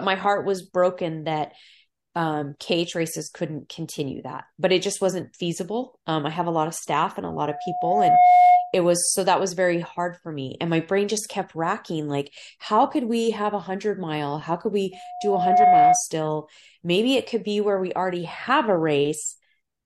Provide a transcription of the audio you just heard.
my heart was broken that um, KH races couldn't continue that, but it just wasn't feasible. Um, I have a lot of staff and a lot of people, and it was so that was very hard for me. And my brain just kept racking like, how could we have a hundred mile? How could we do a hundred miles still? Maybe it could be where we already have a race.